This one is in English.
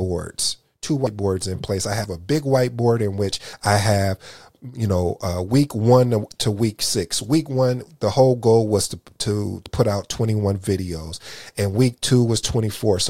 whiteboards two whiteboards in place. I have a big whiteboard in which I have you know uh, week one to week six week one the whole goal was to to put out 21 videos and week two was 24